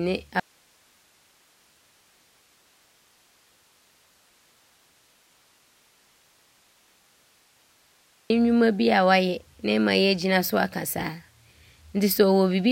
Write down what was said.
ne nnwuma bi a wayɛ ne ɛɛma yɛagyina so aka saa nti sɛ ɔwɔ bibi